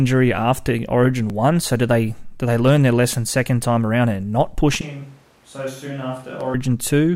injury after Origin one. So did they did they learn their lesson second time around and not push him so soon after Origin two?